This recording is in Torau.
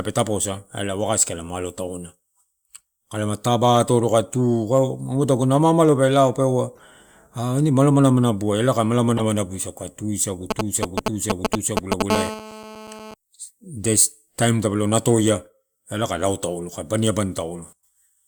tapae taposa, elai wakasi kalama alo taona. Kalama taba atoro kae tuu, kae umado aguna ama amalo pe lao peva. "ahh ine mala mana manabuai", elai kae mala mana manabuai sagu, ka tusagu, tusagu lago elai, idai taim tepelo natoia, elai kae malla mana manabuai sagu, ka tagusa- tagusa- tagusa lago elai, idai taim tepelo natoai, elai